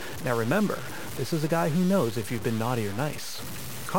Now remember, this is a guy who knows if you've been naughty or nice.